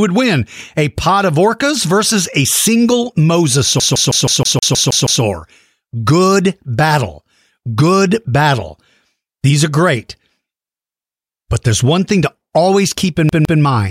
would win a pod of orcas versus a single mosasaur. Good battle. Good battle. These are great. But there's one thing to always keep in mind